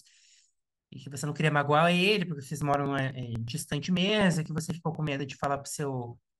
e que você não queria magoar ele, porque vocês moram eh, eh, distante mesmo, e que você ficou com medo de falar pro seu